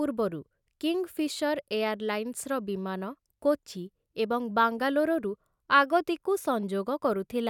ପୂର୍ବରୁ କିଙ୍ଗ୍‌ଫିସର ଏୟାରଲାଇନ୍ସର ବିମାନ କୋଚି ଏବଂ ବାଙ୍ଗାଲୋରରୁ ଆଗତିକୁ ସଂଯୋଗ କରୁଥିଲା